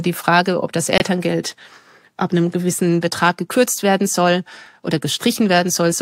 die Frage, ob das Elterngeld ab einem gewissen Betrag gekürzt werden soll oder gestrichen werden soll